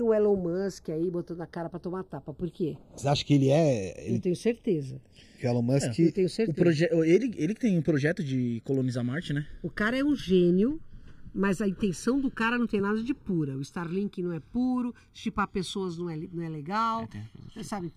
o Elon Musk aí botando a cara para tomar tapa, por quê? Você acha que ele é... Ele... Eu tenho certeza. Que o Elon Musk... É, eu tenho certeza. O proje... ele, ele que tem um projeto de colonizar Marte, né? O cara é um gênio, mas a intenção do cara não tem nada de pura. O Starlink não é puro, chipar pessoas não é, não é legal. É, sabe?